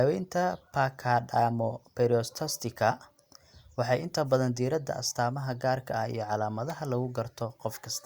Daawaynta pachydermoperiostosiska waxay inta badan diiradda astamaha gaarka ah iyo calaamadaha lagu garto qofkasta.